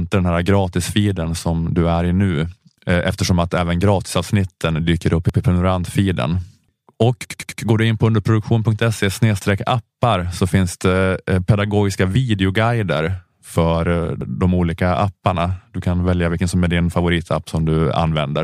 den här gratisfiden som du är i nu eh, eftersom att även gratisavsnitten dyker upp i prenumerantfiden. Och går du in på underproduktion.se appar så finns det eh, pedagogiska videoguider för eh, de olika apparna. Du kan välja vilken som är din favoritapp som du använder